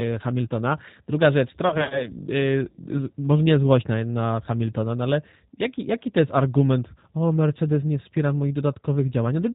Hamiltona. Druga rzecz, trochę y, może nie złośna na Hamiltona, no ale jaki, jaki to jest argument, o Mercedes nie wspiera moich dodatkowych działań, no